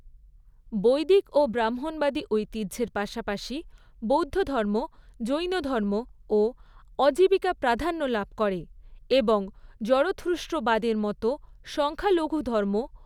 বৈদিক ও ব্রাহ্মণবাদী ঐতিহ্যের পাশাপাশি বৌদ্ধধর্ম, জৈনধর্ম ও অজীবিকা প্রাধান্য লাভ করে, এবং জরথুস্ট্রবাদের মতো সংখ্যালঘু ধর্ম